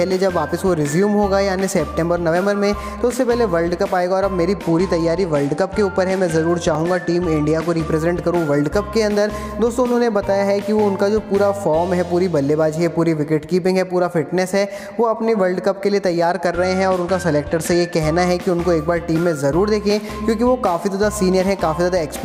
पहले जब वापस वो रिज्यूम होगा यानी सेप्टेम्बर नवंबर में तो उससे पहले वर्ल्ड कप आएगा और अब मेरी पूरी तैयारी वर्ल्ड कप के ऊपर है मैं ज़रूर चाहूँगा टीम इंडिया को रिप्रेजेंट करूँ वर्ल्ड कप के अंदर दोस्तों उन्होंने बताया है कि वो उनका जो पूरा फॉर्म है पूरी बल्लेबाजी है पूरी विकेट कीपिंग है पूरा फिटनेस है वो अपने वर्ल्ड कप के लिए तैयार कर रहे हैं और उनका सेलेक्टर से ये कहना है कि उनको एक बार टीम में ज़रूर देखें क्योंकि वो काफ़ी ज़्यादा सीनियर हैं काफ़ी ज़्यादा